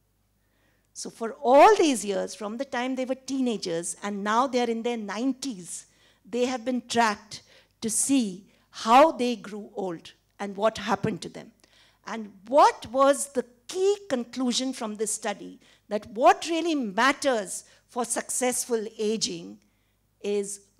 So for all these years, from the time they were teenagers and now they are in their 90s, they have been tracked to see how they grew old and what happened to them. And what was the key conclusion from this study that what really matters for successful aging is